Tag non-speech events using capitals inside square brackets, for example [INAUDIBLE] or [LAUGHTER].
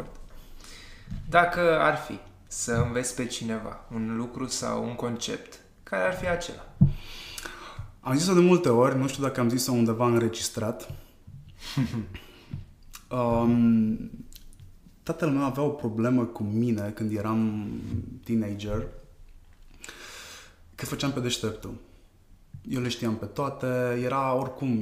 Dacă ar fi să înveți pe cineva un lucru sau un concept, care ar fi acela? Am zis-o de multe ori, nu știu dacă am zis-o undeva înregistrat. [LAUGHS] um, tatăl meu avea o problemă cu mine când eram teenager, că făceam pe deșteptul eu le știam pe toate, era oricum,